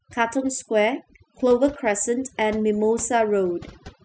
Katong Square Clover Crescent and Mimosa Road